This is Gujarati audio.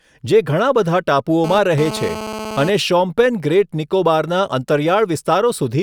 જે ઘણા બધા ટાપુઓમાં રહે છે, અને શોમ્પેન ગ્રેટ નિકોબારના અંતરિયાળ વિસ્તારો સુધી